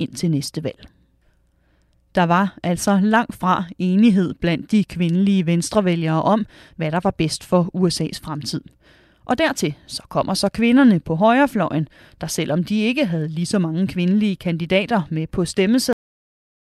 ind til næste valg. Der var altså langt fra enighed blandt de kvindelige venstrevælgere om, hvad der var bedst for USA's fremtid. Og dertil så kommer så kvinderne på højrefløjen, der selvom de ikke havde lige så mange kvindelige kandidater med på stemmesedlen